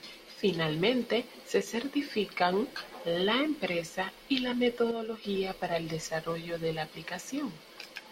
Finalmente se certifican la empresa, y la metodología para el desarrollo de la aplicación.